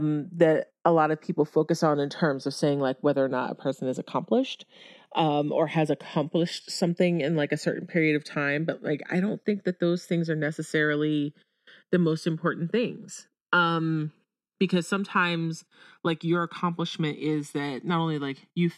um, that a lot of people focus on in terms of saying like whether or not a person is accomplished um, or has accomplished something in like a certain period of time. But like, I don't think that those things are necessarily the most important things. Um, because sometimes like your accomplishment is that not only like you